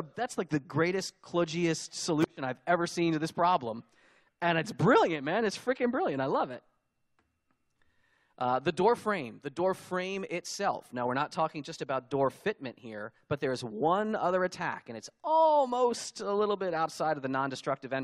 that's like the greatest, kludgiest solution I've ever seen to this problem, and it's brilliant, man. It's freaking brilliant. I love it. Uh, the door frame, the door frame itself. Now, we're not talking just about door fitment here, but there's one other attack, and it's almost a little bit outside of the non destructive